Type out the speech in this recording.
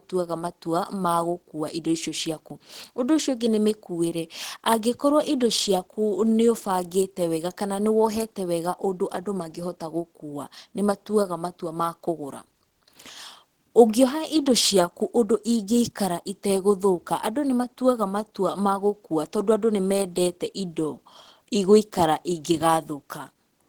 matuaga matua ma gũkua indo icio ciaku. Ũndũ ũcio ũngĩ nĩ mĩkuĩre, angĩkorwo indo ciaku nĩ ũbangĩte wega kana nĩ wohete wega ũndũ andũ mangĩhota gũkua, nĩ matuaga matua ma kũgũra. Ũngĩoha indo ciaku ũndũ ingĩikara itegũthũka, andũ nĩ matuaga matua ma gũkua tondũ andũ nĩ mendete igũikara ingĩgathũka.